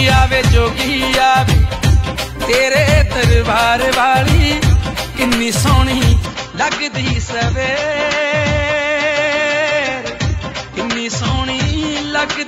ਆਵੇ ਜੋਗੀ ਆਵੇ ਤੇਰੇ ਦਰਬਾਰ ਵਾਲੀ ਕਿੰਨੀ ਸੋਹਣੀ ਲੱਗਦੀ ਸਵੇਰ ਕਿੰਨੀ ਸੋਹਣੀ ਲੱਗਦੀ